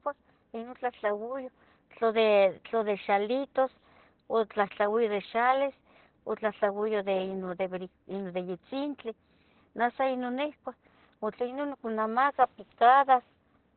Inon notlahtlaoyoh, lo de xalitos, o tlahtlaoyo de xales o tlahtlaoyoh de inon frijoles de yetzintli, neh san Inon nicuah o tla inon niconamaca picadas,